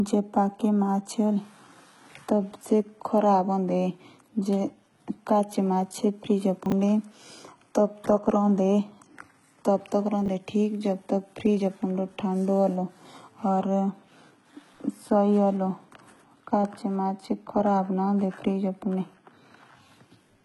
ख़राब ना होंदी